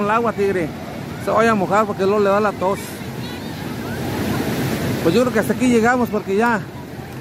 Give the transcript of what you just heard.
el agua, tigre. Se vaya a mojar porque luego le da la tos. Pues yo creo que hasta aquí llegamos porque ya...